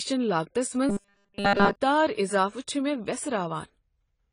لاگتس منٛز لگاتار اضافہٕ چھ مےٚ ویسراوان۔